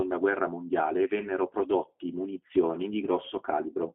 guerra mondiale vennero prodotti munizioni di grosso calibro.